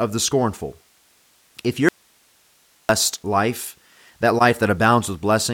of the scornful if you're blessed life, that life that abounds with blessings,